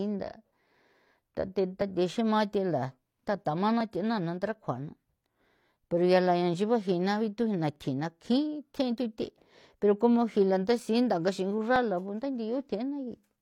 kin nda thathe thathe xema tela tathamana thena'a na ndara kjua na pero yala nchi bajina tho na thi na kjin tje tho the pero como jila ntha si'i nda ngaxi'in guxrala gundanthi tenagi.